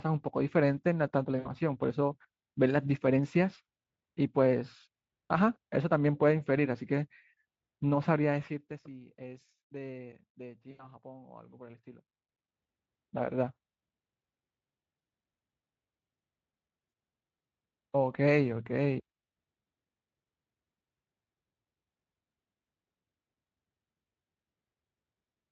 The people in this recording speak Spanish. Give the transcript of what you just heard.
cosas un poco diferentes en la, tanto la animación, por eso ven las diferencias y pues, ajá, eso también puede inferir, así que no sabría decirte si es de, de China o Japón o algo por el estilo, la verdad. Ok, ok.